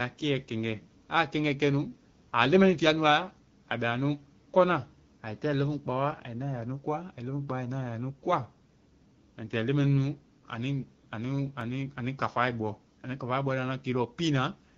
ya keiyɛ kɛŋgɛe. Á kɛŋgɛe kɛ nu, a leŋmɛnu tia nu wa, a bɛ anu kɔna. Ai táa ai lɔnfeŋ kpaoa, ai na a ya nu kɔa. Ai lɔnfeŋ kpaoa, ai na a ya nu kɔa. Ai toa lɛŋmɛnunu anui-anu-anu kafa ai bɔ. Anu kafaa bɔe anda ke lɔɔ pii na,